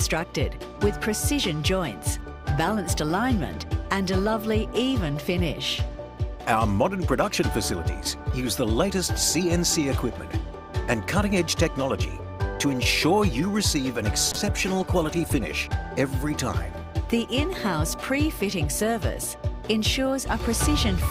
constructed with precision joints, balanced alignment and a lovely even finish. Our modern production facilities use the latest CNC equipment and cutting-edge technology to ensure you receive an exceptional quality finish every time. The in-house pre-fitting service ensures a precision